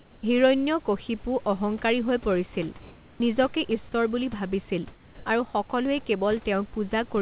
হিৰণ্যকশিপু অহঙ্কাৰী হৈ পৰিছিল, নিজকে ঈশ্বৰ বুলি ভাবিছিল আৰু সকলোৱে কেৱল তেওঁক পূজা